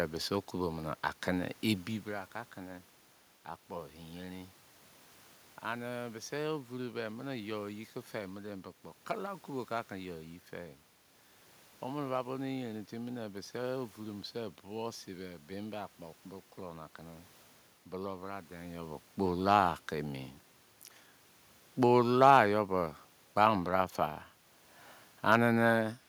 mise okubo a kene ebibra ka ke ne akpo yerin ane mise ovuru me emene yo iye kefe bo kpo kala okubo ka yo iyefe omene ba bo yerin timi ne mise ovuru mise bo sin ben ba akpo akpo kruna ke ne bolou bra den yo kpola ke emi kpola yo be ana mira fa ane ne